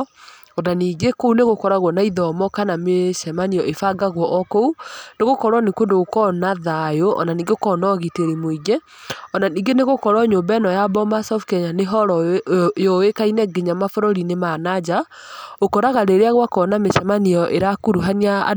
Ona ningĩ kũu nĩ gũkoragwo na ithomo kana mĩcemanio ĩbangagwo o kũu, nĩ gũkorwo nĩ kũndũ gũkoragwo na thayũ, ona ningĩ gũkoragwo na ũgitĩri mũingĩ. Ona ningĩ nĩ gũkorwo nyũmba ĩno ya Bomas of Kenya nĩ horo yũĩkaine nginya mabũrũri-inĩ ma na nja. Ũkoraga rĩrĩa gwakorwo na mĩcemanio ĩrakuruhania andũ